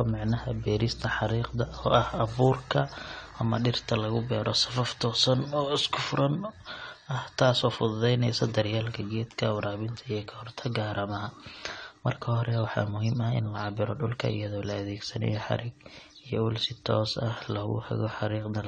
micnaha beerista xariiqda oo ah in abuurka ama dhirta lagu beero safaf toosan oo isku furan ah taasoo fududeynaysa daryeelka geedka, waraabinta iyo ka hortagga haramaha. Marka hore waxaa muhiim ah in la cabbiro dhulka iyadoo la adeegsanayo xarig iyo ul si toos ah loogu hago xariiqda